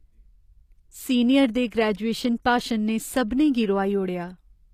Senior दे graduation भाशन ने सभनें गी रोआई ओड़ेआ।